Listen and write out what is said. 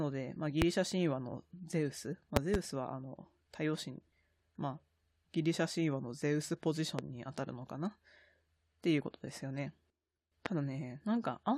ので、まあ、ギリシャ神話のゼウス、まあ、ゼウスはあの太陽神、まあ、ギリシャ神話のゼウスポジションに当たるのかなっていうことですよね。ただね、なんか、ア